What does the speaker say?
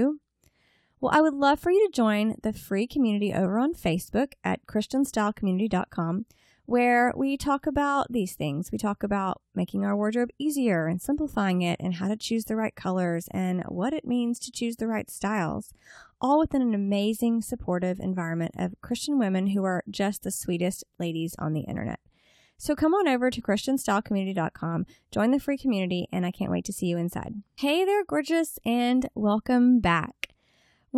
Well, I would love for you to join the free community over on Facebook at christianstylecommunity.com where we talk about these things. We talk about making our wardrobe easier and simplifying it and how to choose the right colors and what it means to choose the right styles, all within an amazing supportive environment of Christian women who are just the sweetest ladies on the internet. So come on over to ChristianStyleCommunity.com, join the free community, and I can't wait to see you inside. Hey there, gorgeous, and welcome back.